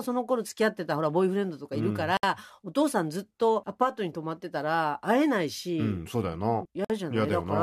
その頃付き合ってたほらボーイフレンドとかいるから、うん、お父さんずっとアパートに泊まってたら会えないし、うん、そうだよな嫌じゃないだか